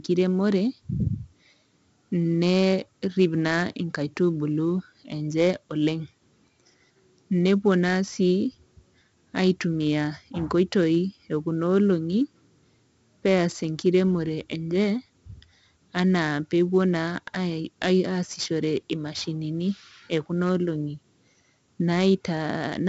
enkiremore nerip naa nkaitubulu enye oleng nepuo naa sii aitumia nkoitoi ee Kuna olongi peas enkiremore enye ena peepuo naa asishore mashinini ekuna olongi